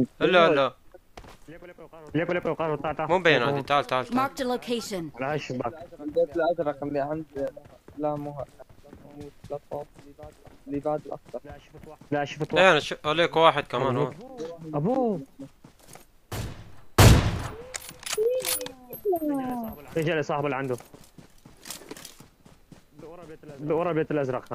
الا لا ليكو ليكو قارو تعال تعال مو مبين عندي تعال تعال تعال مارك لوكيشن على هاي الشباك عند الازرق عندي لا مو اللي بعد الاخضر لا شفت واحد لا شفت واحد ايه انا عليك واحد كمان هون ابوه رجع لصاحبه اللي عنده اللي ورا بيت الازرق كان